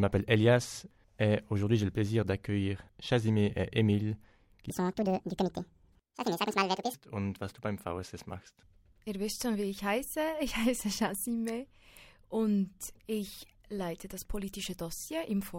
m'appelle Elias et aujourd'hui j'ai le plaisir d'accueillir Shazime et Emil, qui sont tous deux du comité. Shazime, sag uns mal, wer du bist und was du beim VSS machst. Ihr wisst schon, wie ich heiße. Ich heiße Shazime und ich leite das politische Dossier im